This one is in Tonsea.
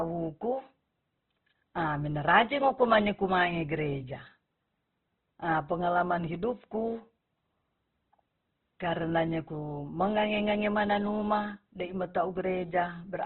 skuauku a menarajingguykumane-mane gereja a penglaman hidupku karna nyeku mengangemananumu dei mata'u gereja